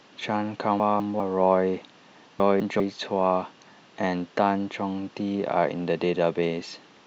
Chan Kum Wah Roy Joi Chua and Tan Choh Tee are in the database